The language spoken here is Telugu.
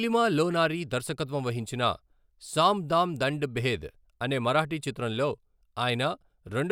నీలిమా లోనారి దర్శకత్వం వహించిన సామ్ దామ్ దండ్ భేద్ అనే మరాఠీ చిత్రంలో ఆయన రెండవ